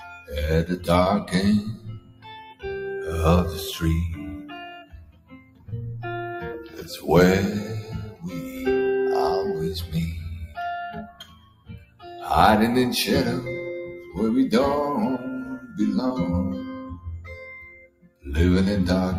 At the dark end of the street That's where we always meet Hiding in shadows where we don't belong Living in